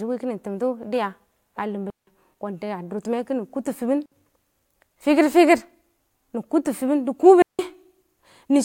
wɪ kɪnɪ tɪmtɔ dɪya a lɪmbɔ kɔn dɪya dʊrtɪmɛ kɪnɪ, kʊttʊ fɪbɪn fɪkɪd fɪkɪd nɪ kʊttʊ fɪbɪn dɪ kubini nɪ